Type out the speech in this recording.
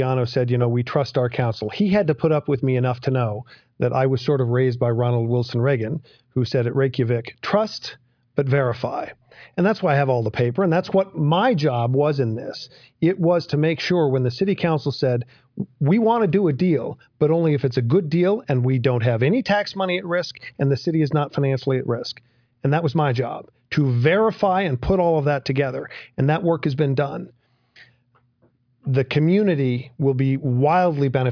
said, you know, we trust our council. He had to put up with me enough to know that I was sort of raised by Ronald Wilson Reagan, who said at Reykjavik, trust but verify. And that's why I have all the paper. And that's what my job was in this. It was to make sure when the city council said, we want to do a deal, but only if it's a good deal and we don't have any tax money at risk and the city is not financially at risk. And that was my job to verify and put all of that together. And that work has been done. The community will be wildly